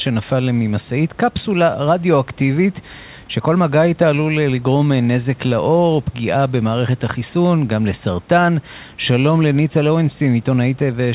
שנפל ממשאית, קפסולה רדיואקטיבית שכל מגע איתה עלול אה, לגרום נזק לאור, פגיעה במערכת החיסון, גם לסרטן. שלום לניצה לוינסטין, עיתונאית